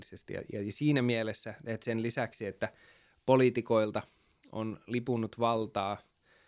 Ja, ja siinä mielessä, että sen lisäksi, että poliitikoilta on lipunut valtaa